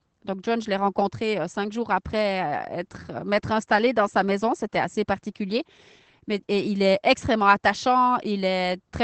donc John, je l'ai rencontré euh, cinq jours après euh, être m'être installé dans sa maison, c'était assez particulier mais et il est extrêmement attachant, il est très